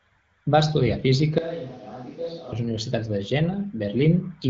Va estudiar física i matemàtiques a les universitats de Jena, Berlín